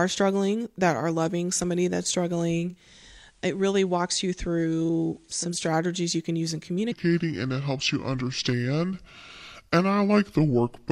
struggling, that are loving somebody that's struggling. It really walks you through some strategies you can use in communicating and it helps you understand. And I like the workbook